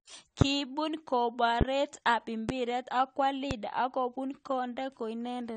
Kibun komboret ap mpiret akwo Leander ak komuch konde ko inendet.